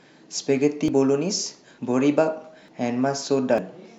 Spaghetti Bolognese Boribap and Masoor Dal